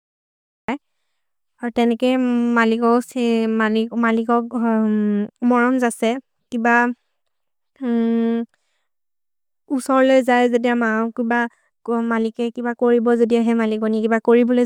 अ तेनिके मलिकोक् उमरोन् जत्से, किप उसोले ज जेतिअ म, किप मलिके, किप कोरि बोले जेतिअ हे मलिकोनिक्, किप कोरि बोले